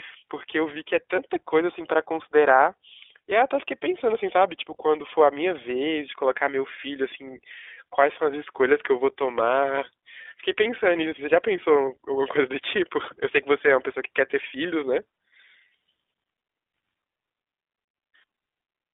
Porque eu vi que é tanta coisa assim pra considerar. E aí eu até fiquei pensando assim, sabe? Tipo, quando for a minha vez de colocar meu filho, assim, quais são as escolhas que eu vou tomar. Fiquei pensando nisso. assim. Você já pensou em alguma coisa do tipo? Eu sei que você é uma pessoa que quer ter filhos, né?